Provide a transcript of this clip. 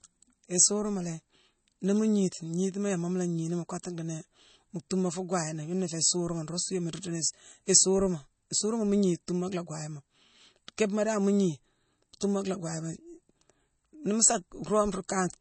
Isuuruma lé yi, nii mu gniiti, ngniitima yama mu la gniini mu kottu dhiini mu thuumma fuu gwayéni: yuna iféé isuuruma, nroog suuéma nruu diini isuuruma. Isuuruma mu gnii, thuumma lhaa gwaayé moo. Kéépema dan mu gnii, thuumma lhaa gwayé moo. Nii mu sa roome rii kangh